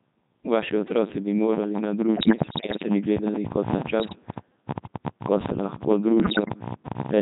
Vaši otroci bi morali na druženje s prijatelji gledati kot na čas, ko se lahko družijo,